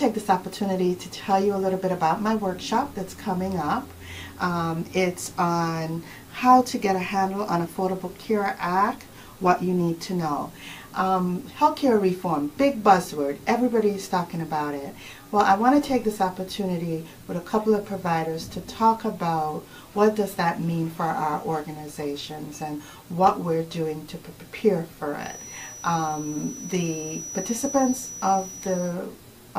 take this opportunity to tell you a little bit about my workshop that's coming up. Um, it's on how to get a handle on Affordable Care Act, what you need to know. Um, healthcare reform, big buzzword, everybody's talking about it. Well, I want to take this opportunity with a couple of providers to talk about what does that mean for our organizations and what we're doing to prepare for it um, the participants of the